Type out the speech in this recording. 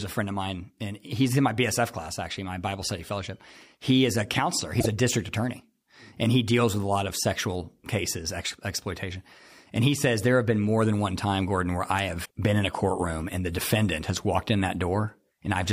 a friend of mine, and he's in my BSF class, actually, my Bible study fellowship. He is a counselor, he's a district attorney, and he deals with a lot of sexual cases, ex- exploitation. And he says there have been more than one time, Gordon, where I have been in a courtroom and the defendant has walked in that door and I've